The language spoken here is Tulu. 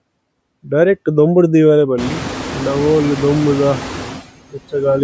ദിരേച്ത്। ദോമ്ബുദു ദിവരേ ബല്ലി അന്ദു അവോലേ ദോമ്ബു ദ ബേഛ। ഗലി